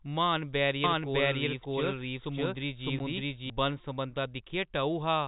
म्हान barrier coral reef च समुंदरी जीवन दी बन्न-सबन्नता दिक्खियै टऊ हा।